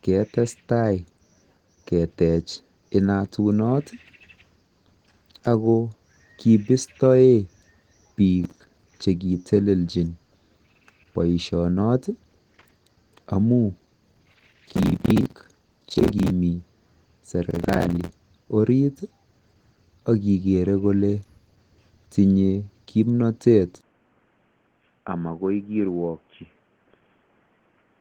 ketestai keteech inatuut not akoo kibirtaen biik chee teleljiin boisiet noot ii amuun ki biik chekimii serikali oriit ii ak kimii kigere kole tinyei kimnatet ama koi kiruokyii.